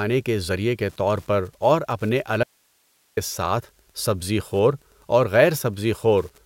پکانے کے ذریعہ کے طور پر اور اپنے الگ ساتھ، سبزی خور اور غیر سبزی خور